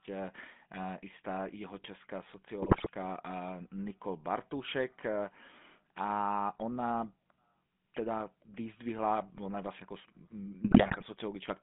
e, istá jeho česká socioložka e, Nikol Bartušek e, a ona teda vyzdvihla, ona je vlastne ako nejaká sociologička,